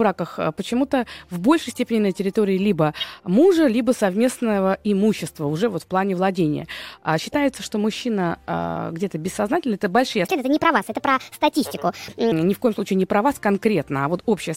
браках почему-то в большей степени на территории либо мужа, либо совместного имущества уже вот в плане владения. Считается, что мужчина где-то бессознательно, это большие исследования, это не про вас, это про статистику. Ни в коем случае не про вас конкретно, а вот общая